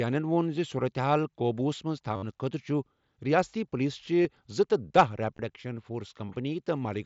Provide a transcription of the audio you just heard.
جینن ووٚن زِ صوٗرتحال قوبوٗوس منٛز تھاونہٕ خٲطرٕ چھِ رِیٲستی پُلیٖسچہِ زٕتہٕ دَہ ریٚپِڈ ایٚکشَن فورس کمپٔنی تہِ